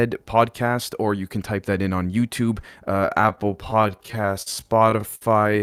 podcast, or you can type that in on YouTube, uh, Apple Podcasts, Spotify, and